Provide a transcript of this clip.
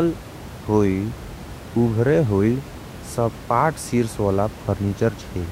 होई, उभरे होई सपाट सीर्स वाला फ़र्णीचर छे।